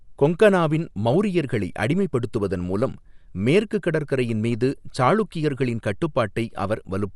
கொங்கனாவின் மௌரியர்களை அடிமைப்படுத்துவதன் மூலம் மேற்கு கடற்கரையின் மீது சாளுக்கியர்களின் கட்டுப்பாட்டை அவர்